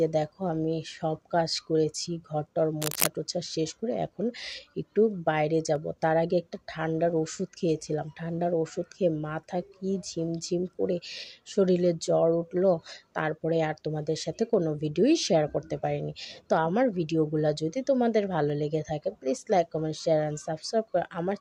যে দেখো আমি সব কাজ করেছি ঘরটর মোছা টোছা শেষ করে এখন একটু বাইরে যাব তার আগে একটা ঠান্ডার ওষুধ খেয়েছিলাম ঠান্ডার ওষুধ খেয়ে মাথা কি ঝিমঝিম করে শরীরে জ্বর উঠলো তারপরে আর তোমাদের সাথে কোনো ভিডিওই শেয়ার করতে পারিনি তো আমার ভিডিওগুলো যদি তোমাদের ভালো লেগে থাকে please like comment share and subscribe করে আমার